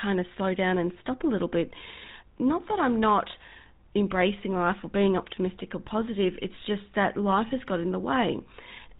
kind of slow down and stop a little bit. Not that I'm not embracing life or being optimistic or positive, it's just that life has got in the way.